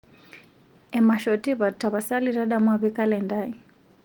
emasho tipat tapasali tadamu apik kalenda aai